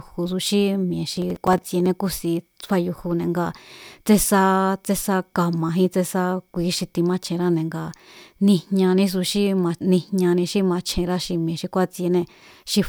fayujusu xí mi̱e̱ xi kúátsiené, kúsin fáyujune̱ ngaa̱ tsénsá, tsésá kama̱jín tsésa kuijín xi timáchjenráne̱, nijñanísu xí mac, nijñani xí machjenrá xí mi̱e̱ xi kúátsienée̱ xi